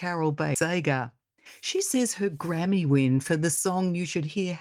Carol Bayer Sager. She says her Grammy win for the song You Should Hear